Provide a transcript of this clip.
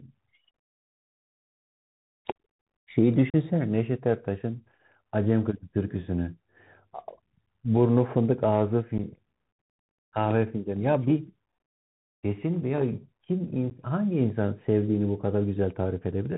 Şeyi düşünsene Neşet Ertaş'ın Acem Kızı türküsünü. Burnu fındık ağzı fi- kahve fincanı. Ya bir Kesin veya kim ins- hangi insan sevdiğini bu kadar güzel tarif edebilir